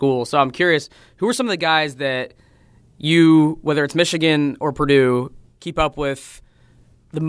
school. So I'm curious, who are some of the guys that you, whether it's Michigan or Purdue, keep up with the